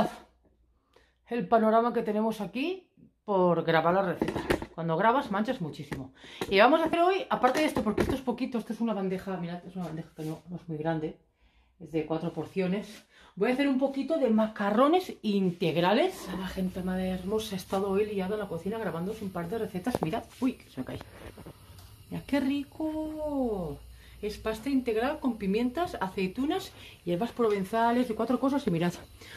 el panorama que tenemos aquí por grabar la receta. Cuando grabas manchas muchísimo. Y vamos a hacer hoy, aparte de esto, porque esto es poquito, esto es una bandeja, mirad, es una bandeja que no, es muy grande, es de cuatro porciones. Voy a hacer un poquito de macarrones integrales. La gente, madre hermosa, he estado hoy liado en la cocina grabando un par de recetas. Mirad, uy, se me cae. Mira qué rico. Es pasta integral con pimientas, aceitunas, hierbas provenzales y cuatro cosas. Y mirad,